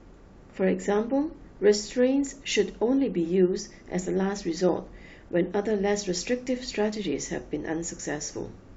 for example restraints should only be used as a last resort when other less restrictive strategies have been unsuccessful